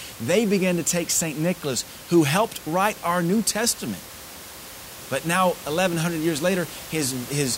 They began to take St. Nicholas, who helped write our New Testament. But now, 1100 years later, his, his,